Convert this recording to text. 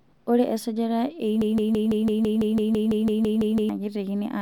Ore easajata e keitekini